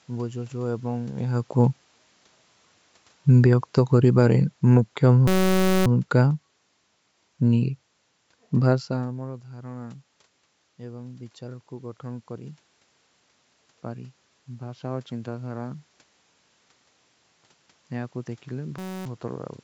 ବୋଜୋଜୋ ଏବଂ ଯହା କୁଛ ବ୍ଯୋକ୍ତ କରୀ ବାରେ ମୁଖ୍ଯମ ହୁଣକା। ଭାସା ଅମେ ଧାରାନା ଏବଂ ବିଚାର କୁଛ ଗଟନ କରୀ ବାରେ ଭାସା। ଅମେ ଚିଂତା ଧାରା ଯହା କୁଛ ଦେଖିଲେ ବହୁତ ରହା ହୂଁ।